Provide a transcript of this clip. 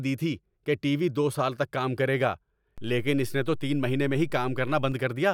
دی تھی کہ T V دو سال تک کام کرے گا لیکن اس نے تو تین مہینے میں ہی کام کرنا بند کر دیا!